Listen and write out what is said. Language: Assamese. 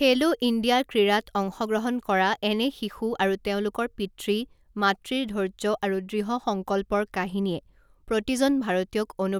খেলো ইণ্ডিয়া ক্ৰীড়া ত অংশগ্ৰহণ কৰা এনে শিশু আৰু তেওঁলোকৰ পিতৃ মাতৃৰ ধৈৰ্য আৰু দৃঢ় সংকল্পৰ কাহিনীয়ে প্ৰতিজন ভাৰতীয়ক